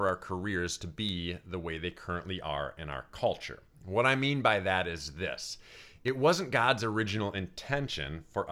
our careers to be the way they currently are in our culture. What I mean by that is this it wasn't God's original intention for